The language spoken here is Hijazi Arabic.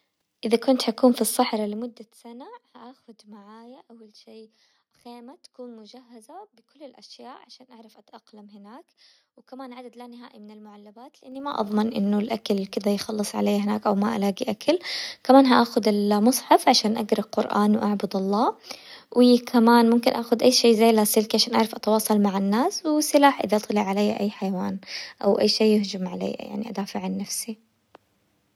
اذا كنت حكون في الصحراء لمدة سنة حاخذ معايا اول شي خيمة تكون مجهزة بكل الاشياء عشان اعرف اتأقلم هناك، وكمان عدد لا نهائي من المعلبات لاني ما اضمن انه الاكل كذا يخلص علي هناك او ما الاقي اكل، كمان حاخد المصحف عشان اقرى القرآن واعبد الله، وكمان ممكن اخد اي شي زي لاسلكي عشان اعرف اتواصل مع الناس، وسلاح اذا طلع علي اي حيوان او اي شي يهجم علي يعني ادافع عن نفسي.